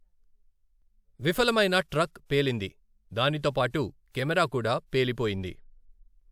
విఫలమైన, ట్రక్ పేలింది, దానితో పాటు కెమెరా కూడా పేలి పోయింది.